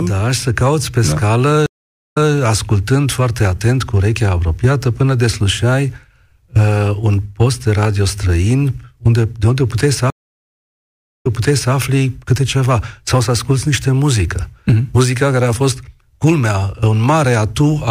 Da, și să cauți pe da. scală, ascultând foarte atent, cu urechea apropiată, până deslușeai uh, un post de radio străin unde, de unde puteai să afli câte ceva. Sau să asculți niște muzică. Mm-hmm. Muzica care a fost culmea, un mare atu